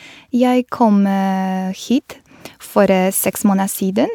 Jeg kom hit for seks måneder siden.